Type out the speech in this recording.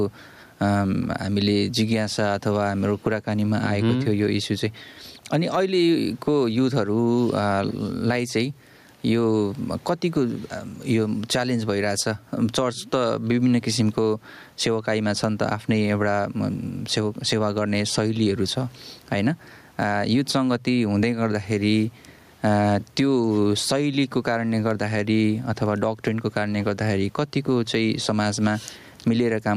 हामीले जिज्ञासा अथवा हाम्रो कुराकानीमा आएको थियो यो इस्यु चाहिँ अनि अहिलेको युथहरूलाई चाहिँ यो कतिको यो च्यालेन्ज भइरहेछ चर्च त विभिन्न किसिमको सेवाकाईमा छन् त आफ्नै एउटा सेवा सेवा गर्ने शैलीहरू छ होइन युथ सङ्गति हुँदै गर्दाखेरि त्यो शैलीको कारणले गर्दाखेरि अथवा डक्ट्रिनको कारणले गर्दाखेरि कतिको चाहिँ समाजमा मिलेर काम